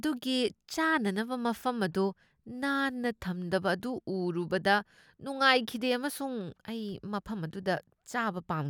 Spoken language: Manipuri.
ꯑꯗꯨꯒꯤ ꯆꯥꯅꯅꯕ ꯃꯐꯝ ꯑꯗꯨ ꯅꯥꯟꯅ ꯊꯝꯗꯕ ꯑꯗꯨ ꯎꯔꯨꯕꯗ ꯅꯨꯡꯉꯥꯏꯈꯤꯗꯦ ꯑꯃꯁꯨꯡ ꯑꯩ ꯃꯐꯝ ꯑꯗꯨꯗ ꯆꯥꯕ